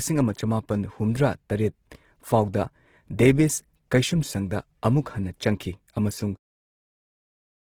ꯂꯤꯁꯤꯡ ꯑꯃ ꯆꯃꯥꯄꯟ ꯍꯨꯝꯗ꯭ꯔꯥ ꯇꯔꯦꯠ ꯐꯥꯎꯗ, ꯗꯦꯕꯤꯁ ꯀꯩꯁꯨꯝꯁꯪꯗ ꯑꯃꯨꯛ ꯍꯟꯅ ꯆꯪꯈꯤ ꯑꯃꯁꯨꯡ ꯇꯣꯉꯥꯟꯕ